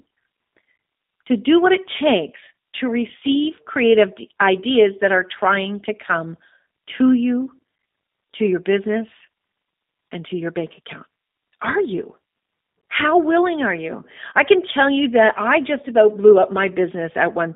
to do what it takes to receive creative ideas that are trying to come to you, to your business, and to your bank account? Are you? How willing are you? I can tell you that I just about blew up my business at one